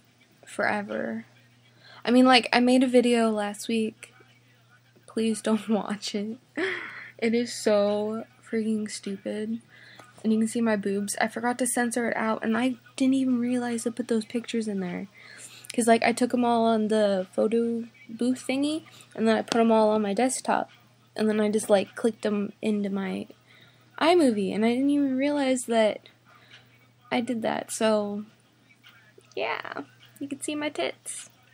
forever. I mean like I made a video last week. Please don't watch it. It is so freaking stupid. And you can see my boobs. I forgot to censor it out and I didn't even realize I put those pictures in there. Cuz like I took them all on the photo booth thingy and then I put them all on my desktop and then I just like clicked them into my iMovie, and I didn't even realize that I did that, so yeah, you can see my tits.